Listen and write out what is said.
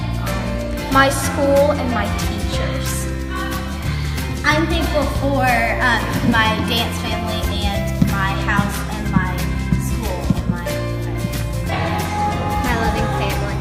my school, and my teachers. I'm thankful for uh, my dance family and my house and my school and my friends. My loving